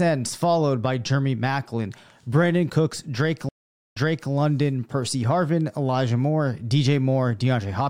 followed by Jeremy Maclin. Brandin Cooks, Drake London, Percy Harvin, Elijah Moore, DJ Moore, DeAndre